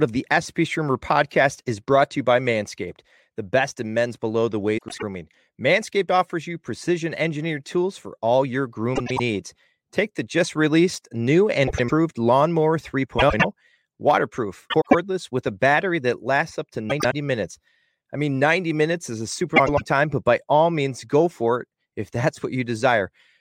of the SP Streamer podcast is brought to you by Manscaped, the best in men's below the waist grooming. Manscaped offers you precision engineered tools for all your grooming needs. Take the just released new and improved Lawnmower 3.0, waterproof, cordless, with a battery that lasts up to 90 minutes. I mean, 90 minutes is a super long time, but by all means, go for it if that's what you desire.